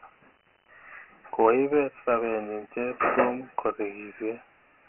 Koipet sobenyi Cheptum kosigisye